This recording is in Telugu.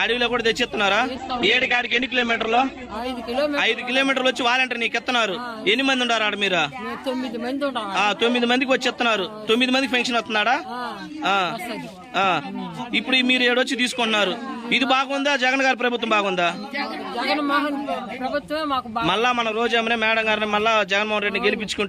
అడవిలో కూడా తెచ్చిస్తున్నారా ఏడికి ఎన్ని కిలోమీటర్లు ఐదు కిలోమీటర్లు వచ్చి వాలంటీర్ నీకు ఎత్తున్నారు ఎన్ని మంది ఉన్నారు ఆడ మీరు తొమ్మిది తొమ్మిది మందికి వచ్చి ఎత్తున్నారు తొమ్మిది మందికి పెన్షన్ వస్తున్నాడా ఇప్పుడు మీరు ఏడొచ్చి తీసుకుంటున్నారు ఇది బాగుందా జగన్ గారి ప్రభుత్వం బాగుందా మళ్ళా మన రోజేమనే మేడం గారిని మళ్ళా జగన్మోహన్ రెడ్డిని గెలిపించుకుంటే